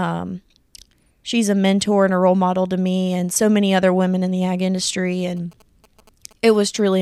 um, she's a mentor and a role model to me and so many other women in the ag industry. And it was truly